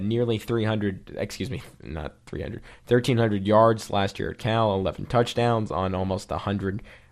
nearly 300, excuse me, not 300, 1300 yards last year at Cal, 11 touchdowns on almost 100